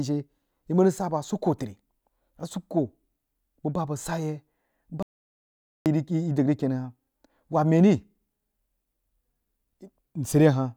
yi shee yi mə rig sa bəg suo tri bəg ba bəg sa yi bah ayi dagha rig ken hah wabba meh ri nsid re hah